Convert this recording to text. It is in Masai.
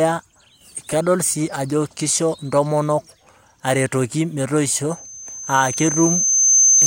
nepuo sipitali neirag. Etoki